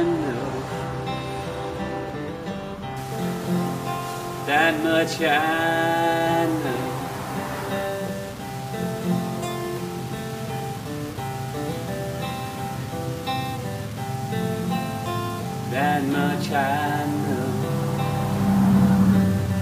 know. that much I know. That much I know.